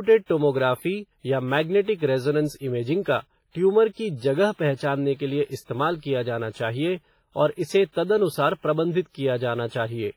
Tomography या magnetic resonance imaging का tumour की जगह पहचानने के लिए इस्तेमाल किया जाना चाहिए और इसे तदानुसार प्रबंधित किया जाना चाहिए।